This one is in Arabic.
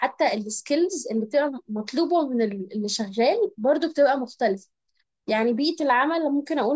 حتى السكيلز اللي بتبقى مطلوبة من ال- اللي شغال برضو بتبقى مختلفة يعني بيئة العمل ممكن أقول